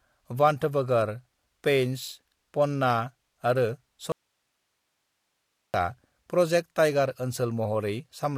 बांधवगढ़, पेंच, पन्ना आरो project tiger ओनसोल महरै